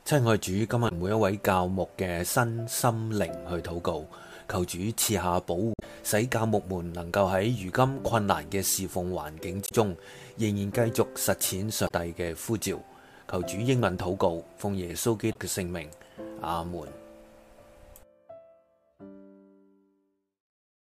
亲爱的主，今日每一位教牧嘅新心灵去祷告，求主赐下保护使教牧们能够喺如今困难嘅侍奉环境中，仍然继续实践上帝嘅呼召。求主英文祷告，奉耶稣基嘅圣名，阿门。